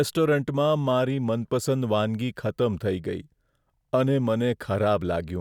રેસ્ટોરન્ટમાં મારી મનપસંદ વાનગી ખતમ થઈ ગઈ અને મને ખરાબ લાગ્યું.